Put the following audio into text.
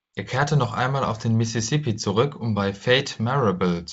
Er kehrte noch einmal auf den Mississippi zurück, um bei Fate Marable zu